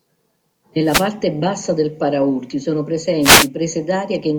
Nella parte bassa del paraurti sono presenti prese d'aria che